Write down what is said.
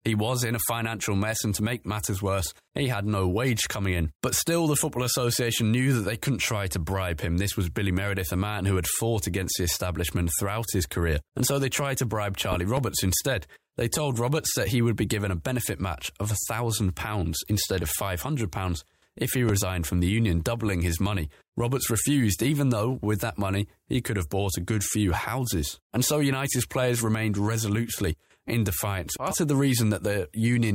He was in a financial mess, and to make matters worse, he had no wage coming in. But still, the Football Association knew that they couldn't try to bribe him. This was Billy Meredith, a man who had fought against the establishment throughout his career, and so they tried to bribe Charlie Roberts instead. They told Roberts that he would be given a benefit match of £1,000 instead of £500 if he resigned from the union, doubling his money. Roberts refused, even though, with that money, he could have bought a good few houses. And so United's players remained resolutely in defiance. Part of the reason that the union's